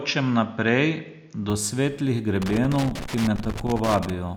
Hočem naprej, do svetlih grebenov, ki me tako vabijo.